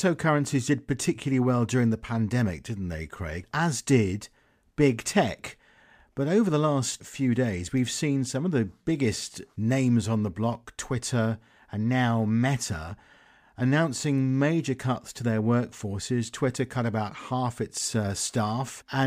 cryptocurrencies did particularly well during the pandemic, didn't they, Craig? As did big tech. But over the last few days, we've seen some of the biggest names on the block, Twitter and now Meta, announcing major cuts to their workforces. Twitter cut about half its uh, staff. And